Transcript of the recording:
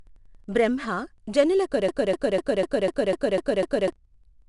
బ్రహ్మ జనులకొఱకు